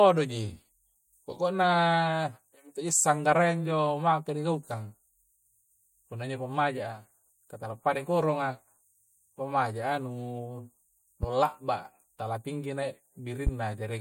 bodoji pokona iya minto'ji sanggara yya injo maka digaukang, punna injo pammaja a kah tala pada i koronga pammaja a nu la'ba tala tinggi nai birinna jari